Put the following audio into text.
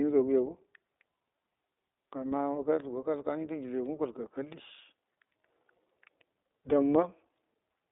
ngaguyago ga mago gandə ago nga gol gakalli damuna